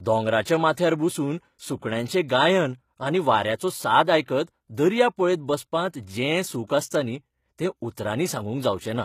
दोंगराच्या माथ्यार बसून सुकण्यांचें गायन आनी वाऱ्याचो साद आयकत दर्या पळयत बसपांत जें सूख आसता न्ही, तें उतरांनी सांगूंक जावचें ना.